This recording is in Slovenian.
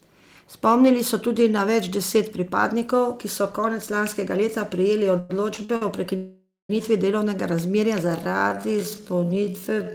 Spomnili so tudi na več deset pripadnikov, ki so konec lanskega leta prejeli odločbe o prekinitvi delovnega razmerja zaradi izpolnitve pogojev za